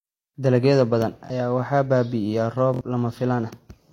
Dalagyo badan ayaa waxaa baabi'iyay roobab lama filaan ah.